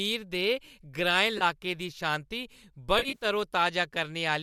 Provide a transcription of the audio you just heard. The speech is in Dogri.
दे ग्राईं लाके दी शांति बड़ी तरोताजा करने